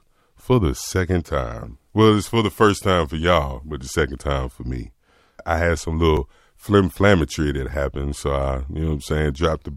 for the second time. Well, it's for the first time for y'all, but the second time for me. I had some little flim flammetry that happened, so I, you know what I'm saying, dropped the